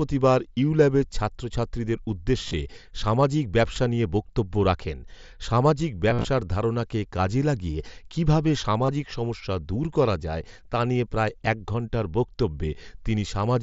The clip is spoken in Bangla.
বৃহস্পতিবার ইউল্যাবের ছাত্রছাত্রীদের উদ্দেশ্যে সামাজিক ব্যাবসা নিয়ে বক্তব্য রাখেন৷সামাজিক ব্যবসার ধারণাকে কাজে লাগিয়ে কীভাবে সামাজিক সমস্যা দূর করা যায়, তা নিয়ে প্রায় এক ঘণ্টার বক্তব্যে তিনি সামাজিক